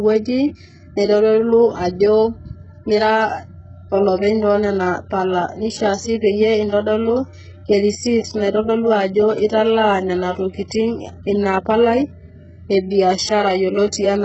wueji naitodolu ajo ira enopeny oonena pala nishia sii peyie intodolu e receipt naitodolu italaa nena tokitin ina palai e biashara netii